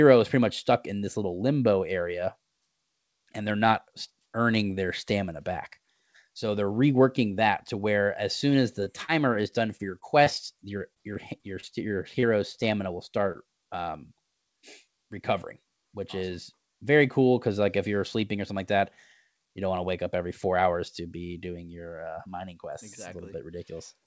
hero is pretty much stuck in this little limbo area and they're not earning their stamina back. So they're reworking that to where as soon as the timer is done for your quest, your your your your hero's stamina will start um, recovering, which awesome. is very cool because like if you're sleeping or something like that, you don't want to wake up every four hours to be doing your uh, mining quest. Exactly, it's a little bit ridiculous.